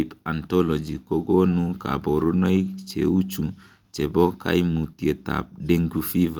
Ontology kokonu koborunoik cheuchu chebo koimutietab Dengue fever